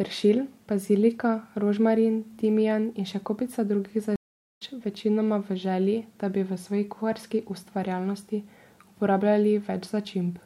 peteršilj, bazilika, rožmarin, timijan in še kopica drugih zelišč, večinoma v želji, da bi v svoji kuharski ustvarjalnosti uporabljali več začimb.